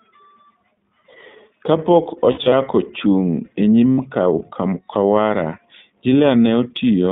Ka pok ochako chung' enyim Kamwra, Gillean ne otiyo